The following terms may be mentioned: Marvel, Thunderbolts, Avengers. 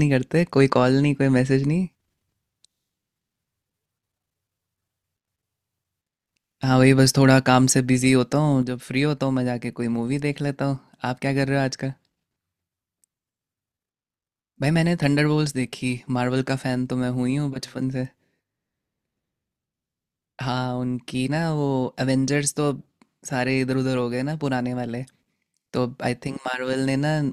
नहीं करते कोई कॉल नहीं कोई मैसेज नहीं हाँ वही बस थोड़ा काम से बिजी होता हूँ जब फ्री होता हूँ मैं जाके कोई मूवी देख लेता हूँ आप क्या कर रहे हो आजकल भाई मैंने थंडरबोल्ट्स देखी मार्वल का फ़ैन तो मैं हुई हूँ बचपन से हाँ उनकी ना वो एवेंजर्स तो अब सारे इधर उधर हो गए ना पुराने वाले तो आई थिंक मार्वल ने ना